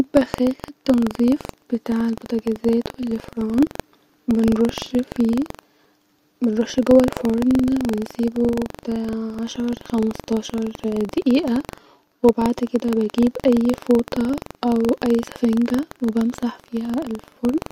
بخاخ التنظيف بتاع البوتجازات واللفران-ونرش فيه-نرش جوا الفرن ونسيبو بتاع-عشر خمستاشر دقيقه-وبعد كده بجيب اي فوطه او اي سفنجه-وامسح فيها الفرن